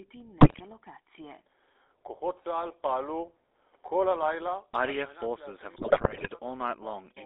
neke lokacije. RDF e forces have operated all night long in